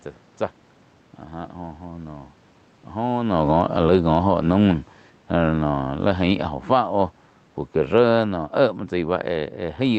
tsá, tsa áh ja jo no áh joh laih ko joh naum noh laig ain óh fá oh por que ré éh muoh tsai bá éh-éh jai ba